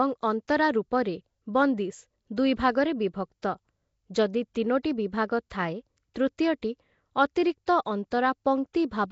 ଏବଂ ଅନ୍ତରା ରୂପରେ ବନ୍ଦିଶ୍‌ ଦୁଇ ଭାଗରେ ବିଭକ୍ତ ଯଦି ତିନୋଟି ବିଭାଗ ଥାଏ, ତୃତୀୟଟି ଅତିରିକ୍ତ ଅନ୍ତରା ପଂକ୍ତି